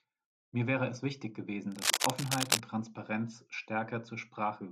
Mir wäre es wichtig gewesen, dass Offenheit und Transparenz stärker zur Sprache